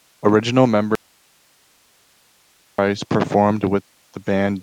Original members Price performed with the band